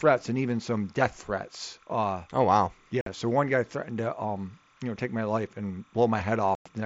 threats and even some death threats. Uh, oh wow! Yeah, so one guy threatened to, um, you know, take my life and blow my head off the